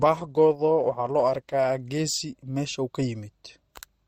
Mbah Gotho waxaa loo arkaa geesi meesha uu ka yimid.